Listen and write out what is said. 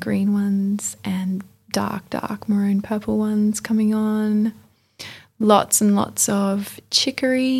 green ones, and dark, dark maroon purple ones coming on. Lots and lots of chicory,